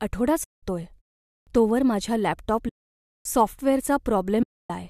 आठवडाच होतोय तोवर माझ्या लॅपटॉपला सॉफ्टवेअरचा प्रॉब्लेम आलाय,